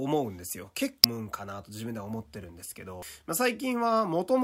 思うんですよ。結むんかなと自分では思ってるんですけど、まあ、最近はもと